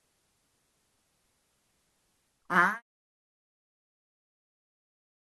Ah, é. Hoje em dia tá difícil, assim, de